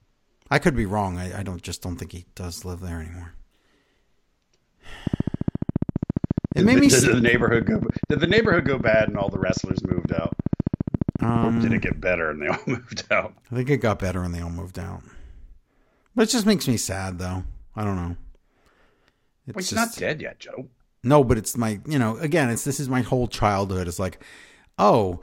I could be wrong. I, I don't just don't think he does live there anymore. It did made the, me. Did the neighborhood go? Did the neighborhood go bad and all the wrestlers moved out? Um, or did it um, get better and they all moved out? I think it got better and they all moved out. But it just makes me sad, though. I don't know. It's, well, it's just, not dead yet, Joe. No, but it's my you know again. It's this is my whole childhood. It's like, oh,